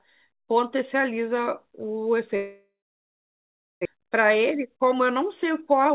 potencializa o efeito, Para ele, como eu não sei qual,